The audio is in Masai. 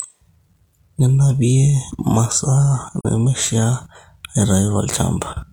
Ninapie mm`asaa nemeishiaa aitayu tolchamba